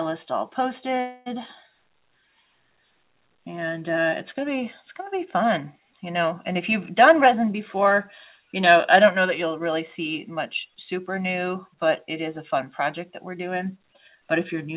list all posted. And uh, it's gonna be it's gonna be fun, you know. And if you've done resin before, you know, I don't know that you'll really see much super new, but it is a fun project that we're doing. But if you're new